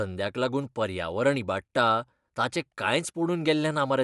धंद्याक लागून पर्यावरण इबाडटा ताचें कांयच पडून गेल्लें ना मरे